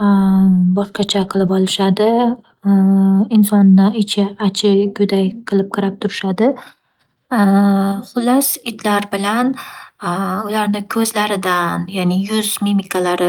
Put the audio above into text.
boshqacha qilib olishadi. Insonni ichi achiguday qilib qarab turishadi. Xullas, itlar bilan ularni ko'zlaridan ya'ni yuz mimikalari